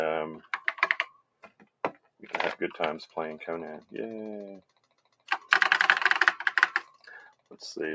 um, we can have good times playing Conan. Yay! Let's see.